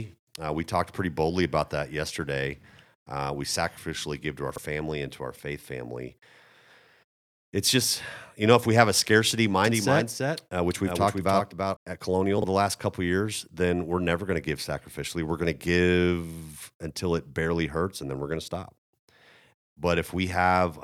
uh, we talked pretty boldly about that yesterday. Uh, we sacrificially give to our family and to our faith family. It's just, you know, if we have a scarcity mindset, uh, which we've talked about at Colonial the last couple years, then we're never going to give sacrificially. We're going to give until it barely hurts, and then we're going to stop. But if we have a